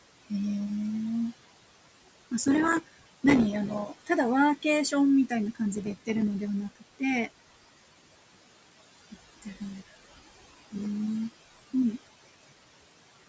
へえあそれは何あのただワーケーションみたいな感じで行ってるのではなくて行ってるんだうーんうん